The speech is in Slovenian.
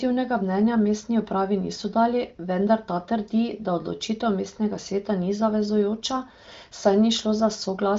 Pozitivnega mnenja mestni upravi niso dali, vendar ta trdi, da odločitev mestnega sveta ni zavezujoča, saj ni šlo za soglasje,